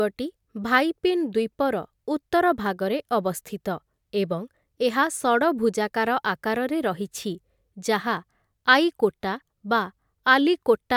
ଦୁର୍ଗଟି ଭାଇପିନ୍ ଦ୍ୱୀପର ଉତ୍ତର ଭାଗରେ ଅବସ୍ଥିତ, ଏବଂ ଏହା ଷଡ଼ଭୁଜାକାର ଆକାରରେ ରହିଛି, ଯାହା ଆୟିକୋଟା ବା ଆଲିକୋଟ୍ଟା